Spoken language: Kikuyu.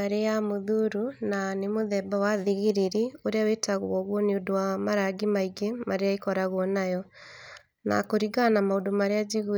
ng'arĩ ya mũthuuru na nĩ mũthemba wa thigiriri ũrĩa wĩtagwo ũguo nĩũndũ wa marangi maingĩ marĩa ĩkorawo nayo. Na kũringana na maũndũ marĩa njiguĩte,